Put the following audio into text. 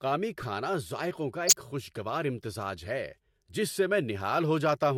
مقامی کھانا ذائقوں کا ایک خوشگوار امتزاج ہے جس سے میں نہال ہو جاتا